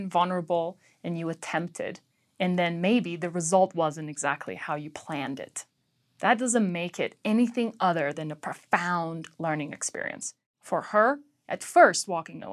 vulnerable, and you attempted. And then maybe the result wasn't exactly how you planned it. That doesn't make it anything other than a profound learning experience. For her, at first, walking